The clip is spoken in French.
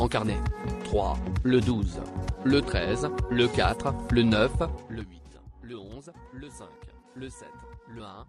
carnet. 3, le 12, le 13, le 4, le 9, le 8, le 11, le 5, le 7, le 1,